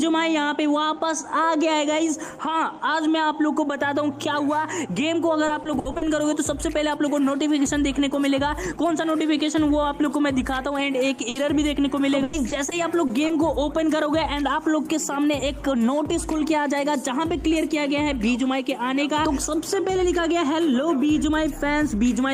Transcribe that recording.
माई यहाँ पे वापस आ गया है गाइस हाँ आज मैं आप लोग को बताता हूँ क्या हुआ गेम को अगर आप लोग ओपन करोगे तो सबसे पहले आप लोग को नोटिफिकेशन देखने को मिलेगा कौन सा नोटिफिकेशन वो आप लोग को मैं दिखाता हूँ एंड एक एरर भी देखने को मिलेगा तो जैसे ही आप लोग गेम को ओपन करोगे एंड आप लोग के सामने एक नोटिस खुल के आ जाएगा जहाँ पे क्लियर किया गया है बीजुमाई के आने का तो सबसे पहले लिखा गया है hello hello fans fans bgmi